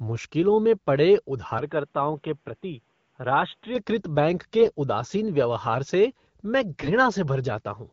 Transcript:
मुश्किलों में पड़े उधारकर्ताओं के प्रति राष्ट्रीयकृत बैंक के उदासीन व्यवहार से मैं घृणा से भर जाता हूँ।